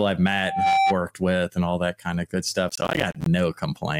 I've met and who I've worked with and all that kind of good stuff. So I got no complaints.